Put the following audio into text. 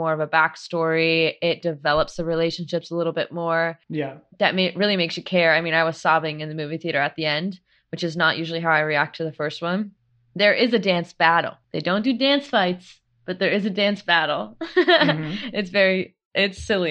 more of a backstory. It develops the relationships a little bit more. Yeah. That really makes you care. I mean, I was sobbing in the movie theater at the end, which is not usually how I react to the first one. There is a dance battle. They don't do dance fights, but there is a dance battle. Mm-hmm. it's very, it's silly.